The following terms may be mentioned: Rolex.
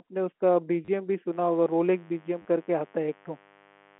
आपने उसका बीजीएम भी सुना होगा रोलेक्स बीजीएम करके आता है एक ठो